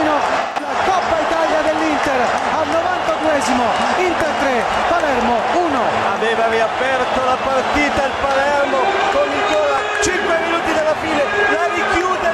sulla Coppa Italia dell'Inter al 92esimo.